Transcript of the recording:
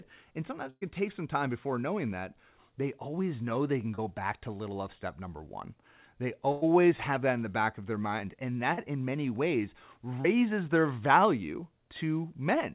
and sometimes it can take some time before knowing that, they always know they can go back to little of step number one. They always have that in the back of their mind. And that, in many ways, raises their value to men